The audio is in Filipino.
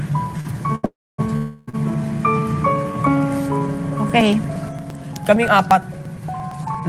Okay. Kaming apat.